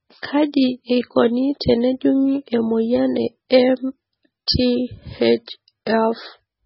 Kaji eikoni tenejungi emoyian e MTHFR?